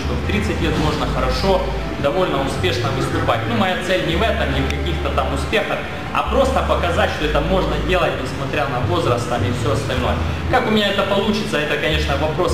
что в 30 лет можно хорошо довольно успешно выступать. Ну, моя цель не в этом, не в каких-то там успехах, а просто показать, что это можно делать, несмотря на возраст там, и все остальное. Как у меня это получится, это, конечно, вопрос